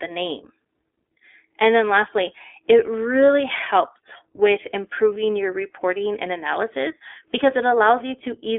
the name. And then lastly, it really helps with improving your reporting and analysis because it allows you to